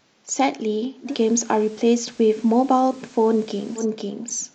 sadly these card games are replaced with mobile phone games